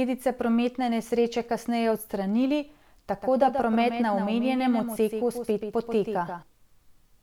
posledice prometne nesreče kasneje odstranili, tako da promet na omenjenem odseku spet poteka.